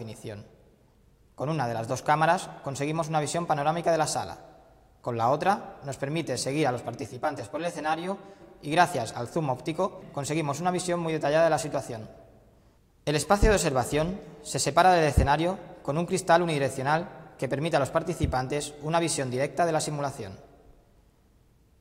definición. Con una de las dos cámaras conseguimos una visión panorámica de la sala. Con la otra nos permite seguir a los participantes por el escenario y gracias al zoom óptico conseguimos una visión muy detallada de la situación. El espacio de observación se separa del escenario con un cristal unidireccional que permite a los participantes una visión directa de la simulación.